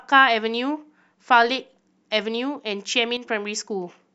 Avenue Farleigh Avenue and Jiemin Primary School